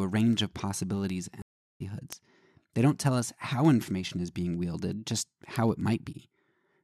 a range of possibilities and likelihoods. They don't tell us how information is being wielded, just how it might be.